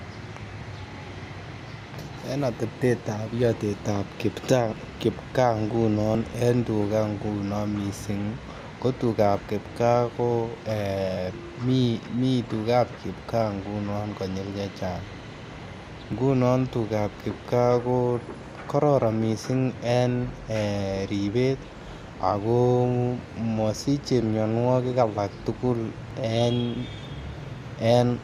En ateptetab kipkaa ngunon en tuga ngunon missing ko tugab kipkaa ko mii tugab kipkaa ngunon konyil chechang ngunon tugab kipkaa ko kororon missing en ribet ako mosiche mionwokik alak tugul en